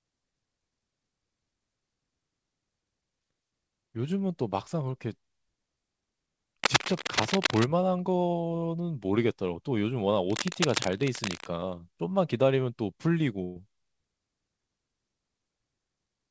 요즘은 또 막상 그렇게 직접 가서 볼 만한 거는 모르겠더라고. 또 요즘 워낙 OTT가 잘 돼 있으니까 좀만 기다리면 또 풀리고.